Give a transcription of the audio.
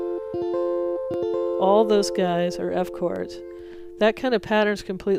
All those guys are F chords. That kind of pattern's completely